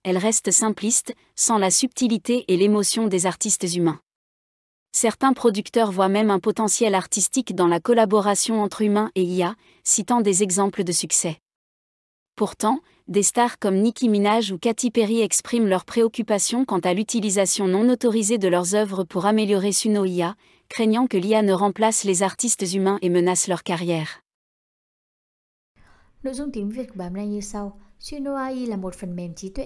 elle reste simpliste, sans la subtilité et l'émotion des artistes humains. Certains producteurs voient même un potentiel artistique dans la collaboration entre humains et IA, citant des exemples de succès. Pourtant, des stars comme Nicki Minaj ou Katy Perry expriment leurs préoccupations quant à l'utilisation non autorisée de leurs œuvres pour améliorer Suno IA, craignant que l'IA ne remplace les artistes humains et menace leur carrière. Suno AI là một phần mềm trí tuệ